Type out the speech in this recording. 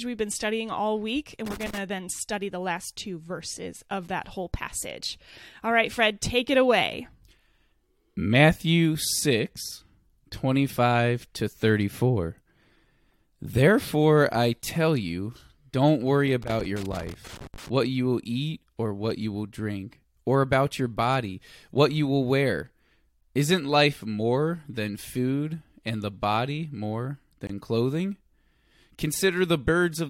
we've been studying all week, and we're going to then study the last two verses of that whole passage. All right, Fred, take it away. Matthew 6 25 to 34. Therefore, I tell you, don't worry about your life, what you will eat or what you will drink, or about your body, what you will wear. Isn't life more than food, and the body more than clothing? Consider the birds of